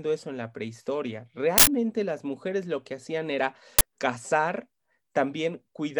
eso en la prehistoria. Realmente las mujeres lo que hacían era cazar, también